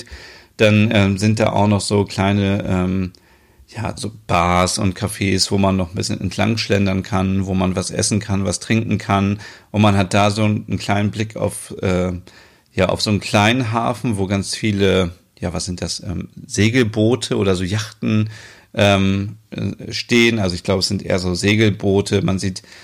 dann ähm, sind da auch noch so kleine ähm, ja, so Bars und Cafés, wo man noch ein bisschen entlang schlendern kann, wo man was essen kann, was trinken kann. Und man hat da so einen kleinen Blick auf, äh, ja, auf so einen kleinen Hafen, wo ganz viele, ja, was sind das, ähm, Segelboote oder so Yachten ähm, äh, stehen. Also ich glaube, es sind eher so Segelboote. Man sieht